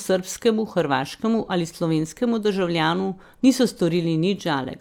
srbskemu, hrvaškemu ali slovenskemu državljanu niso storili nič žalega.